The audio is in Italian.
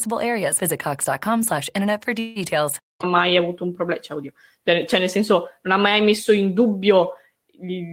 serviceable areas. Visit cox.com internet for details. mai avuto un problema, cioè, oddio. cioè nel senso non ha mai messo in dubbio